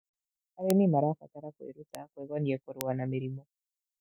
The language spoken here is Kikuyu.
Arĩmĩ marabatara kwĩrũta gũkonĩe kũrũa na mĩrĩmũ